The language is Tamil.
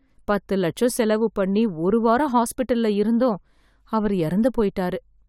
பத்து லட்சம் செலவு பண்ணி ஒரு வாரம் ஹாஸ்பிடல்ல இருந்தும் அவர் எறந்து போயிட்டாரு.